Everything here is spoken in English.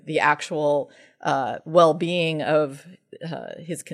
the actual uh, well being of uh, his